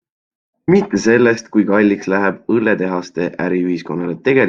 Mitte sellest, kui kalliks läheb õlletehaste äri ühiskonnale